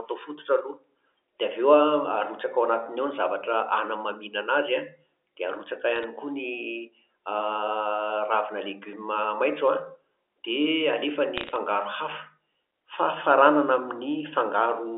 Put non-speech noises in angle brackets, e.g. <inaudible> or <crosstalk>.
hatao fototra aloha. Dia avy eo an <hesitation> arotsaka ao anatiny ao ny zavatra hanamamina an'azy an. Dia arotsaka ihany koa ny <hesitation> a <hesitation> ravina legioma maitso an. Dia <hesitation> alefa ny fangaro hafa. Fa faranana amin'ny fangaro